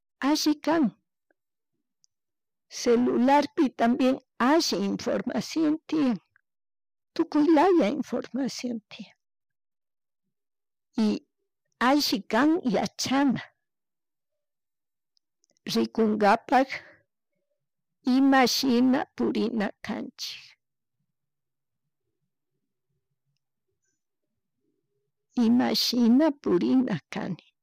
alli kan celurarpi tambien alli infomarcion tiyan, tukuy laya infomacion tiyan, y alli kan yachana rikungapak imashina purina kanchik imashina purina kani